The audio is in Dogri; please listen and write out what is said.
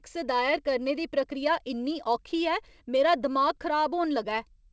टैक्स दायर करने दी प्रक्रिया इन्नी औखी ऐ, मेरा दिमाग खराब होन लगा ऐ!